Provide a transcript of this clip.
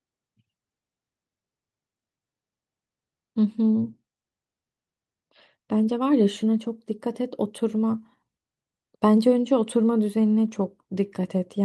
hı hı. Bence var ya şuna çok dikkat et oturma. Bence önce oturma düzenine çok dikkat et.